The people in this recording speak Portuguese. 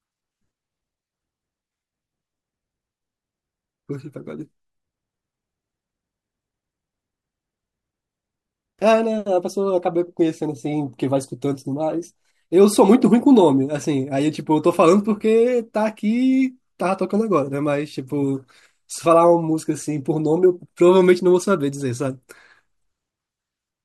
Curte pra caralho. É, né? A pessoa acaba conhecendo assim, porque vai escutando e tudo mais. Eu sou muito ruim com nome, assim. Aí, tipo, eu tô falando porque tá aqui, tá tocando agora, né? Mas, tipo, se falar uma música assim por nome, eu provavelmente não vou saber dizer, sabe?